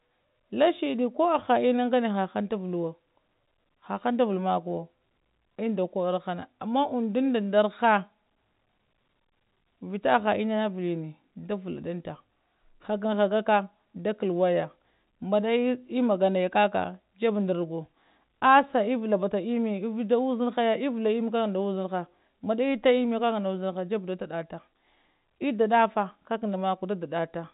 la shiddi koh aha enne ngane ha hang ɗavall hahang ɗavall maƙƙuwo unɗa koh allarahana ama unɗanda da. araha vita aha enna avallini davallanaka haganhagaƙa da kall waya mɓaɗa emanaga naya kaka, a jebb nda ragor o aasha eivala batta emnni vita uzinaha ya evilla nganede ka nda uziniha mba dda enwta emmi jebbe da taddata edda daffa kaka nda makuwa ɗadadar ta